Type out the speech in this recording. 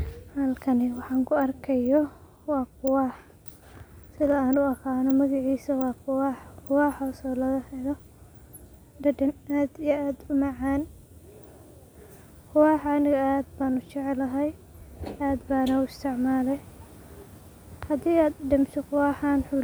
Halkaani waxa aan kuu arkayo waa quwax sida aan uaqano magacisa waa quwax quwaxaso laga helo dhadhan aad iyo aad u macan quwaxa aniga aad ban ujeclahay aad bana uu isticmale hadii aad dhadhamiso quwaxan wuxu